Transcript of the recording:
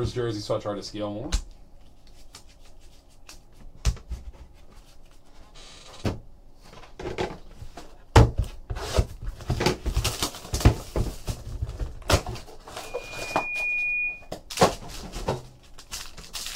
jersey, só try to scale more.